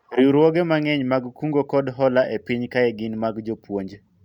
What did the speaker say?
riwruoge mang'eny mag kungo kod hola e piny kae gin mag jopuonj